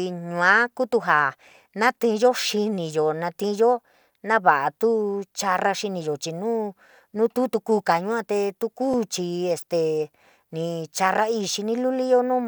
yua kutu jaa natiiyo xiniyo natiyo nava´a tuu kuu charra xiniyo natiyo navaá tuu kuu charra xiniyo chii nuu tuu kuka yuatu kuu chii este ni charraii xini luliyo nuu